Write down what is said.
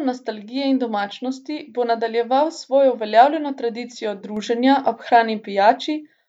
nostalgije in domačnosti, bo nadaljeval svojo uveljavljeno tradicijo druženja ob hrani in pijači,